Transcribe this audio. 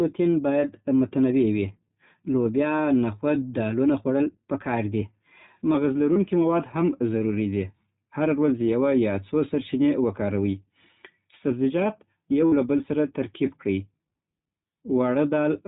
پروټین باید متنوع وي. لوبیا، نخود، دالونه خوړل پکار دي. مغز لرونکي مواد هم ضروري دي. هره ورځ یوه یا څو سرچینې وکاروئ. سبزيجات یو له بل سره ترکیب کړئ. وړه دال